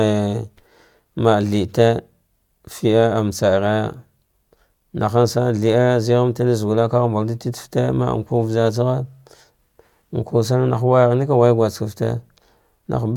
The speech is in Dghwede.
ma'al thirdte fiɗa ah matsa rajar aja zegh mata nebe gulle kagh mbaldu tite que fete, maidh nkwu vajarstage nkuw sane nah waya ghene ka wuyne guske fte hah